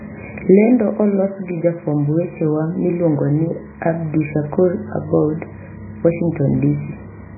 Lendo olos gi jafwamb weche wa miluongo ni Abdushakur Aboud, Washington, DC.